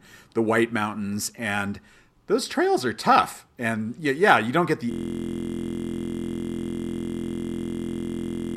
the White Mountains, and those trails are tough. And yeah, you don't get the